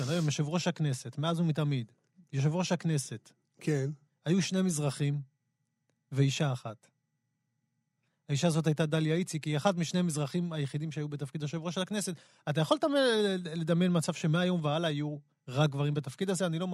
היום יושב ראש הכנסת, מאז ומתמיד, יושב ראש הכנסת. כן. היו שני מזרחים ואישה אחת. האישה הזאת הייתה דליה איציק, היא אחת משני המזרחים היחידים שהיו בתפקיד יושב ראש הכנסת. אתה יכול אה, לדמיין מצב שמהיום והלאה יהיו רק גברים בתפקיד הזה? אני לא